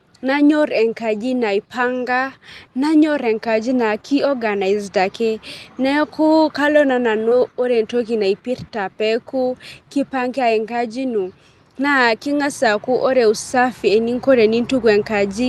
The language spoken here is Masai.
nanyor enkaji naipanga nanyor enkajii naa kii organized ake neeku kalo naa nanu ore entoki napirta peeku kipnaga enkaji ino naa kengas akuu ore usafi eninko tenimpanga enkaji